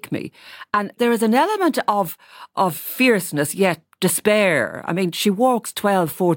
me. And there is an element of of fierceness yet despair. I mean, she walks 12,